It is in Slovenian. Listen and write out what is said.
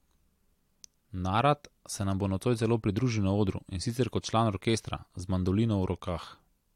Narat se nam bo nocoj celo pridružil na odru, in sicer kot član orkestra, z mandolino v rokah.